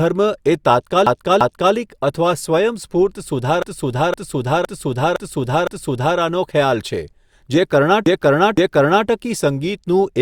એ તાત્કાલિક અથવા સ્વયંસ્ફૂર્ત સુધારાનો ખ્યાલ છે, જે કર્ણાટકી સંગીતનું